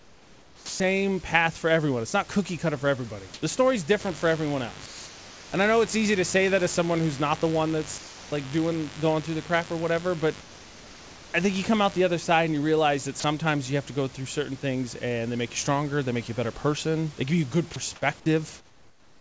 same path for everyone. It's not cookie cutter for everybody. The story's different for everyone else. And I know it's easy to say that as someone who's not the one that's like doing going through the crap or whatever, but I think you come out the other side and you realize that sometimes you have to go through certain things and they make you stronger, they make you a better person, they give you good perspective.